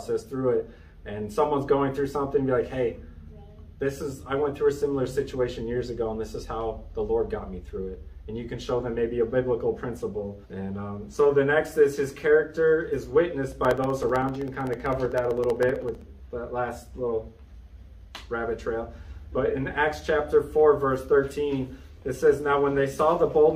through it. And someone's going through something, be like, hey, this is I went through a similar situation years ago, and this is how the Lord got me through it. And you can show them maybe a biblical principle And um, so the next is his character is witnessed by those around you. And kind of covered that a little bit with that last little rabbit trail. But in Acts chapter 4, verse 13, it says, Now when they saw the boldness